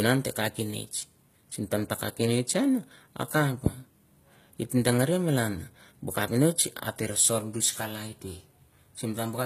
nan teh kahpunist. Sim time tah kahpunist han akaph, hateh dangereh malan buh kahpanist hoteh sohorr gus kahlai teh